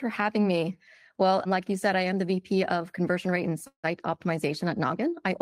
for having me. Well, like you said, I am the VP of Conversion Rate and Site Optimization at Nogin. I